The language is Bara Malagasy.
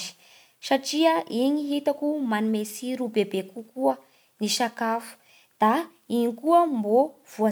satria igny hitako manome tsiro be be kokoa ny sakafo, da igny koa mbô